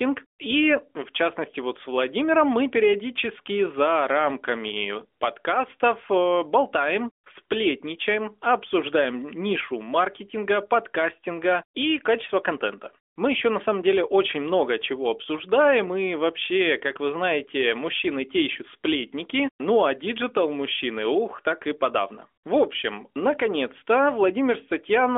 И, в частности, вот с Владимиром мы периодически за рамками подкастов э, болтаем, сплетничаем, обсуждаем нишу маркетинга, подкастинга и качество контента. Мы еще на самом деле очень много чего обсуждаем, и вообще, как вы знаете, мужчины те еще сплетники, ну а диджитал мужчины, ух, так и подавно. В общем, наконец-то Владимир с Татьяной